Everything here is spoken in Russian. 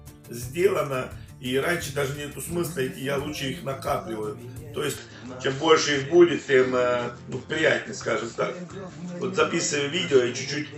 сделано, и раньше даже нету смысла идти, я лучше их накапливаю. То есть чем больше их будет, тем э, ну, приятнее, скажем так. Вот записываю видео и чуть-чуть